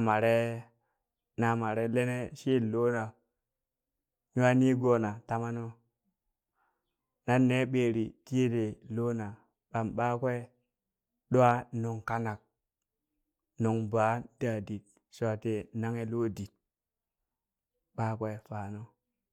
mare na mare lene shi yello na nwa nigona tamanu nan ne ɓeri ti yele lona ɓam ɓakwe ɗwa nungkanak nung ba dadit shoti nanghe lo dit ɓakwe fanu.